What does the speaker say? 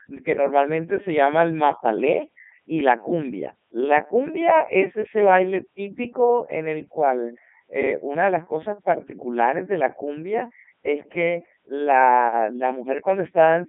que normalmente se llama el mapalé y la cumbia. La cumbia es ese baile típico en el cual eh, una de las cosas particulares de la cumbia es que la, la mujer cuando está